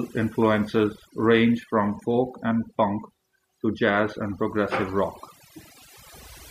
influences range from folk and punk to jazz and progressive rock.